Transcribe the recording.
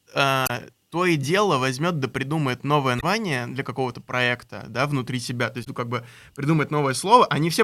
э, то и дело возьмет да придумает новое название для какого-то проекта, да, внутри себя, то ну, как бы придумает новое слово, они все